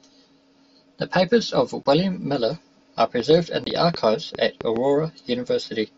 The papers of William Miller are preserved in the archives at Aurora University.